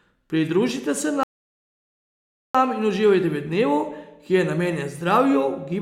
Pridružite se nam in uživajte v dnevu, ki je namenjen zdravju,